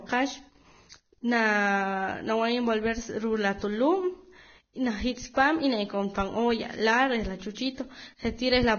waakax naa nab'an envolver sa ruu' la tulub' y najitz' paam y naye'eem koon pan olla laa' reh la chuchito je'tii reh la